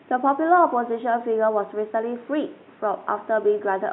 the popular opposition figure was recently freed fraud after being granted a